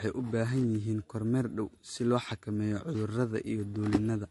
waxay u baahan yihiin kormeer dhow si loo xakameeyo cudurrada iyo dulinnada.